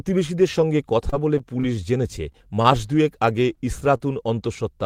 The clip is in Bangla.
প্রতিবেশীদের সঙ্গে কথা বলে পুলিশ জেনেছে মাস দুয়েক আগে ইসরাতুন অন্তসঃত্ত্বা